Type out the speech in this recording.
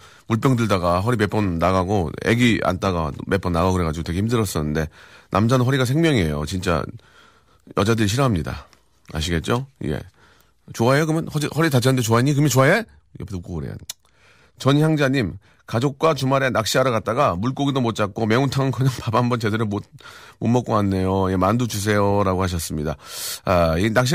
물병 들다가 허리 몇 번 나가고 애기 안다가 몇 번 나가고 그래가지고 되게 힘들었었는데 남자는 허리가 생명이에요. 진짜 여자들이 싫어합니다. 아시겠죠? 예. 좋아요 그러면 허리, 허리 다쳤는데 좋아하니? 그러면 좋아해? 옆에 웃고 그래 전향자님, 가족과 주말에 낚시하러 갔다가 물고기도 못 잡고 매운탕은 그냥 밥 한번 제대로 못, 못 먹고 왔네요. 예, 만두 주세요. 라고 하셨습니다. 아, 이 낚시가